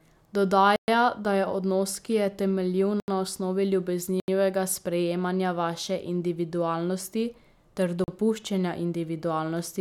Dodaja, da je odnos, ki je temeljil na osnovi ljubeznivega sprejemanja vaše individualnosti ter dopuščanja individualnosti,